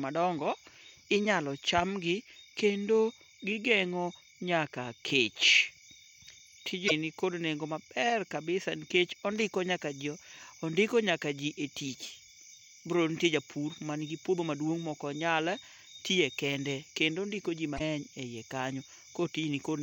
madongo, inyalo chamgi kendo gigeng'o nyaka kech. Tijni nikod nengo maber kabisa nikech ondiko nyaka jo, ondiko nyaka ji e tich. Koro nitie japur manigi puodho maduong' mok onyal tiye kende, kendo ondiko ji mang'eny e iye kanyo. Ko tijni nikod